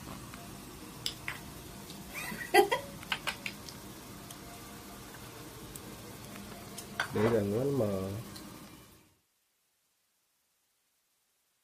để rằng nó mờ ừ.